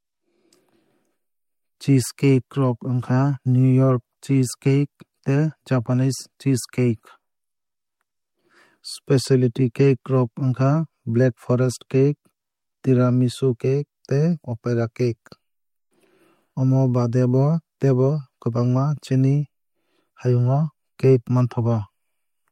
Cheese cake rok wngkha new york cheese cake tei japanese cheese cake. Specialty cake rok wngkha black forest cake tiramisu cake tei opera cake. Omo baade bo tebo kwbangma chini hayung o cake manthogo.